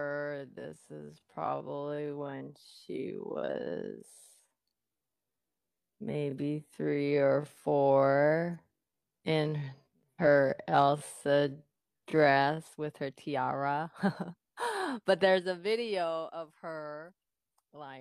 her. This is probably when she was maybe 3 or 4 in her Elsa dress with her tiara. but there's a video of her like